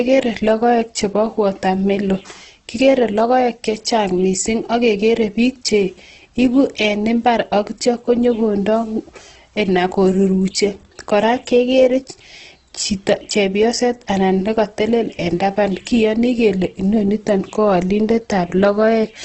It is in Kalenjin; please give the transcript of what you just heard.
kegere lokoek chebo watermelon. Kigere lokoek che chang mising akegere biik che ibu eng mbar akitcho ko nyo kondo anan koruruche, kora kegere chepyoset anan ne katelel eng taban kiyoni kele inoniton ko olindetab